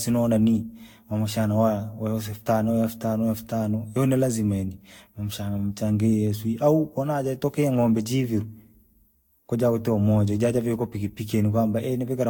sionanii umushana owa oyosi elfu tano oyo elfu tano oyo elfu tano oyo ni lazima yaani. Maamshana mumchangie sijui au konaji toka ing'ombe jiiviri. Kujautoo umoja ijajavie kwa pikipiki yani kwamba iji nivikwa